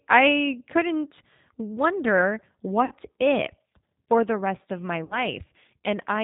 I couldn't wonder what if for the rest of my life. And I